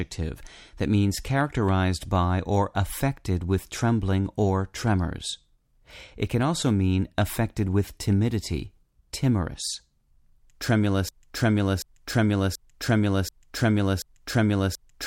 adjective that means characterized by or affected with trembling or tremors. It can also mean affected with timidity, timorous. Tremulous